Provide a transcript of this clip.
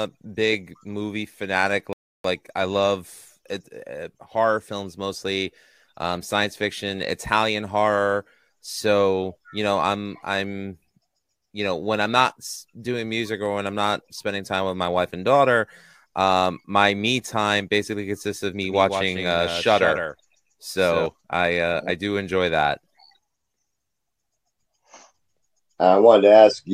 big movie fanatic. Like I love it, it, eh, horror films mostly, um, science fiction, Italian horror. So you know I'm I'm you know when I'm not doing music or when I'm not spending time with my wife and daughter, um, my me time basically consists of me watching uh, Shudder. So I uh, I mm. do enjoy that. I wanted to ask you